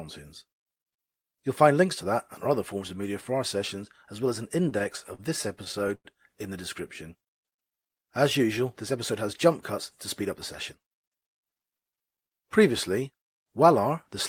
Mountains. You'll find links to that and other forms of media for our sessions, as well as an index of this episode in the description. As usual, this episode has jump cuts to speed up the session. Previously, Walar, the